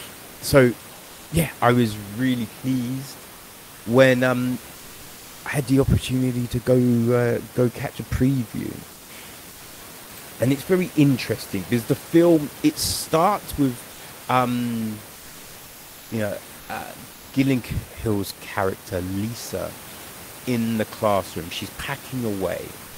so yeah, I was really pleased when um, I had the opportunity to go uh, go catch a preview and it's very interesting because the film it starts with, um, you know, uh, character Lisa in the classroom. She's packing away,